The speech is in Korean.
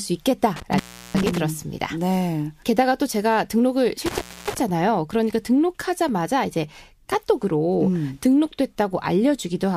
수 있겠다라는 들었습니다. 네. 게다가 또 제가 등록을 실제로 해봤잖아요. 그러니까 등록하자마자 이제 카톡으로 음. 등록됐다고 알려주기도